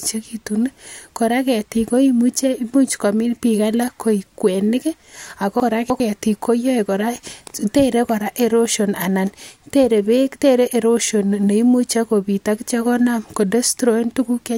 kakoyechekitun i Kora keetik koimuche, imuch komin biik alak, koik kwenik ako kora ketik koyoe kora koter erosion anan tere neimuche kobiit akityoo komuch kodestroen tuguuk